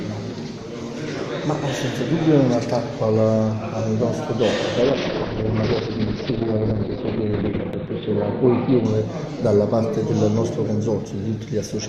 ma senza dubbio è un attacco al, al nostro dono, però è una cosa sicuramente sopra di prima perché c'è la coesione dalla parte del nostro consorzio, di tutti gli